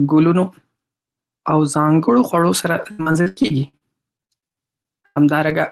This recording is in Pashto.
ګلونو او ځانګړو خوړو سره لمانځل کېږي. همدارنګه